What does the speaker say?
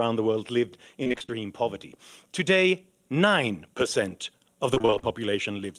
around the world lived in extreme poverty. Today, 9% of the world population lives